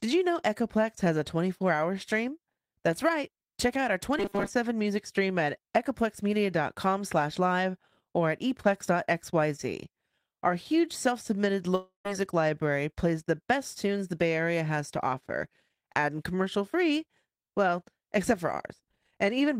Did you know Echoplex has a 24 hour stream? That's right. Check out our 24 7 music stream at echoplexmedia.com slash live or at eplex.xyz. Our huge self submitted local music library plays the best tunes the Bay Area has to offer, ad and commercial free, well, except for ours, and even